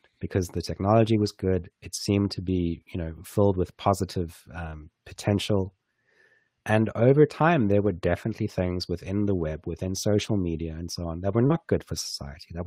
because the technology was good it seemed to be you know filled with positive um, potential and over time there were definitely things within the web within social media and so on that were not good for society that